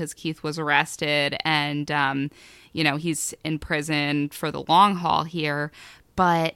Keith was arrested and, um, you know, he's in prison for the long haul here, but